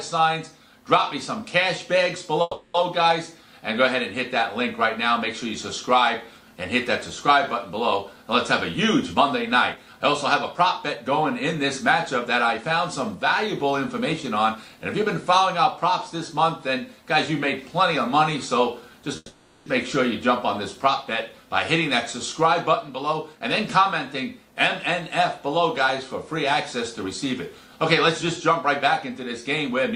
signs, drop me some cash bags below, guys, and go ahead and hit that link right now. Make sure you subscribe and hit that subscribe button below. And let's have a huge Monday night. I also have a prop bet going in this matchup that I found some valuable information on. And if you've been following our props this month, then guys, you made plenty of money. So just make sure you jump on this prop bet by hitting that subscribe button below and then commenting MNF below, guys, for free access to receive it. Okay, let's just jump right back into this game where New